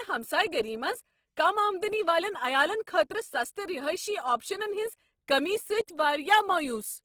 ہمسایہٕ گٔری منٛز کم آمدنی والین عیالن خٲطرٕ سستہٕ رہٲیشی آپشنن ہنٛز کمی سۭتۍ واریاہ مایوس۔